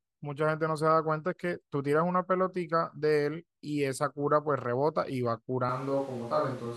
mucha gente no se da cuenta es que tú tiras una pelotica de él y esa cura pues rebota y va curando como tal. Entonces,